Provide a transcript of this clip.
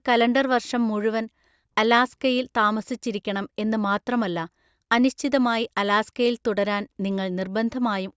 calendar വർഷം മുഴുവൻ അലാസ്കയിൽ താമസിച്ചിരിക്കണം എന്ന് മാത്രമല്ല അനിശ്ചിതമായി അലാസ്കയിൽ തുടരാൻ നിങ്ങൾ നിര്‍ബന്ധമായും